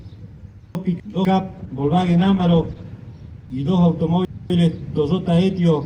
dos pick-up Volkswagen Amarok y dos automóviles Toyota Etios